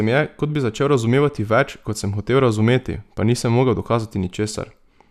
mi je, kot bi začel razumevati več, kot sem hotel razumeti, pa nisem mogel dokazati ničesar.